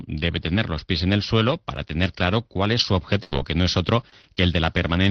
debe tener los pies en el suelo para tener claro cuál es su objetivo, que no es otro que el de la permanencia